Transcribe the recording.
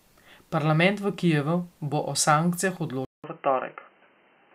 Parlament v Kijevu bo o sankcijah odločal v torek.